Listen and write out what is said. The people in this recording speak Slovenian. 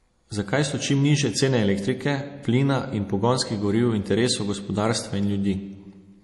Zakaj so čim nižje cene elektrike, plina in pogonskih goriv v interesu gospodarstva in ljudi?